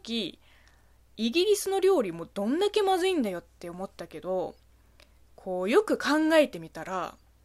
時イギリスの料理もどんだけまずいんだよって思ったけどこうよく考えてみたら